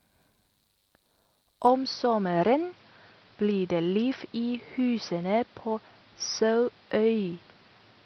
Om sommeren blir det liv i husene på Sauøy.